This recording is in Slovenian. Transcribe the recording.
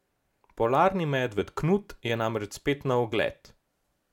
Polarni medved Knut je namreč spet na ogled.